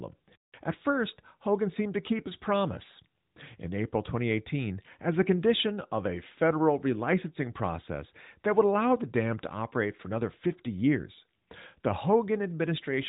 At first, Hogan seemed to keep his promise. In April 2018, as a condition of a federal relicensing process that would allow the dam to operate for another 50 years, the Hogan administration